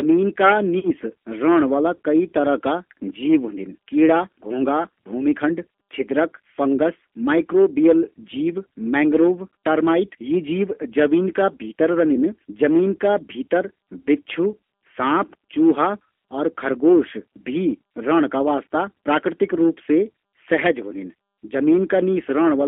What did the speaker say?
जमीन का नीस रेण वाळा कई तरह का जीव होदिन। कीड़ा घोंघा भूमिखंड छिदरक फंगस माईकरोबियल जीव मैगरो टरमाइट जीव, बिच्छू साँप चूहा और खरगोश भी जमीन का भीतर रेण का वास्ता प्राकृतिक रूप से सहज़